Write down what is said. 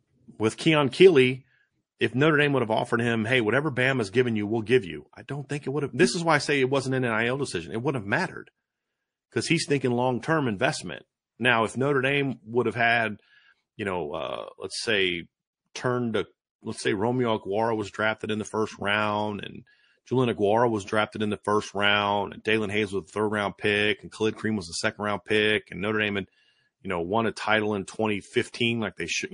with Keon Keeley, if Notre Dame would have offered him, hey, whatever Bam has given you, we'll give you. I don't think it would have. This is why I say it wasn't an NIL decision. It wouldn't have mattered because he's thinking long term investment. Now, if Notre Dame would have had, you know, uh, let's say turned to, let's say Romeo Okwara was drafted in the first round and Julian Okwara was drafted in the first round, and Daelin Hayes was a third round pick, and Khalid Kareem was a second round pick, and Notre Dame had, you know, won a title in 2015, like they should,